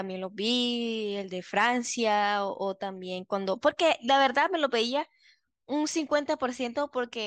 también los vi, el de Francia, o, o también cuando, porque la verdad me lo veía un 50% porque